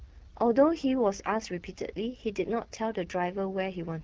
although he was asked repeatedly he did not tell the driver where he wanted